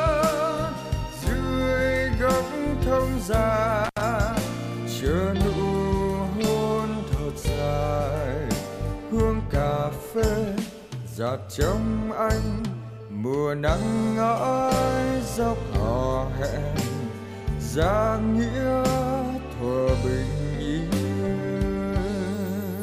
dưới gốc thông già chờ nụ hôn thật dài hương cà phê giọt trong anh mùa nắng ngói dốc hò hẹn ra nghĩa thuở bình